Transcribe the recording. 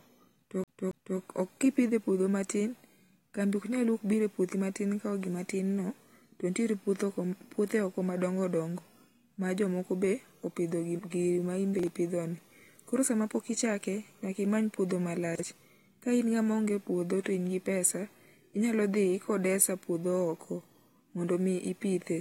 To kipidho e puodho matin, kambi ok nyal wuok biro e puothi matin kawo gima tin no to nitie puothe oko madongo dongo majomoko be opidho gik ma in be ipidhoni. Koro sama pok ichake nyaka imany podho malach. Ka in ng'ama onge puodho to in gi pesa, inyalo dhi kodesa puodho ooko mondo mi ipithe.